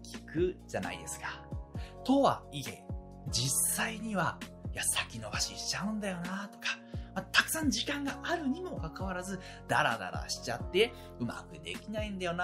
聞くじゃないですか。とはいえ、実際には、いや、先延ばししちゃうんだよなとか、まあ、たくさん時間があるにもかかわらず、ダラダラしちゃって、うまくできないんだよ